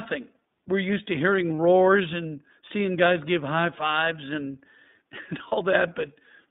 nothing. We're used to hearing roars and seeing guys give high fives and, and all that, but